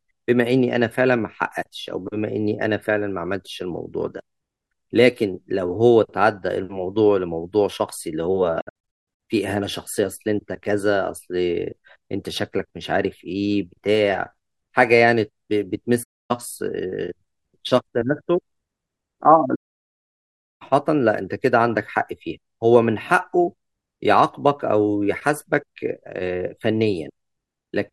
بما إني أنا فعلا ما حققتش أو بما إني أنا فعلا ما عملتش الموضوع ده لكن لو هو تعدى الموضوع لموضوع شخصي اللي هو فيه إهانة شخصية أصل أنت كذا أصل أنت شكلك مش عارف إيه بتاع حاجة يعني ب- بتمس الشخص آه، الشخص نفسه اه لا صراحة لا انت كده عندك حق فيها هو من حقه يعاقبك او يحاسبك آه، فنيا لكن